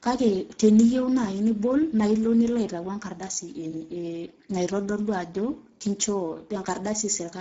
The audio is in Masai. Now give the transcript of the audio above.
kake teniyieu naaji nibol naa ilo nilo aitau enkardasi esirkali